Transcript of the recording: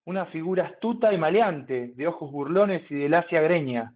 una figura astuta y maleante, de ojos burlones y de lacia greña